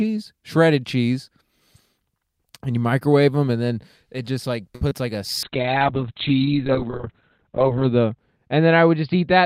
cheese, shredded cheese. And you microwave them and then it just like puts like a scab of cheese over over the and then I would just eat that